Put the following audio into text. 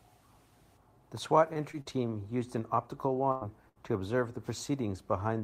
The S.W.A.T. entry team used an optical wand to observe the proceedings behind